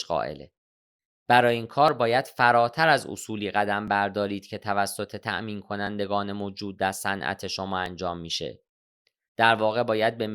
قائله. برای این کار باید فراتر از اصولی قدم بردارید که توسط تأمین کنندگان موجود در صنعت شما انجام میشه. در واقع باید به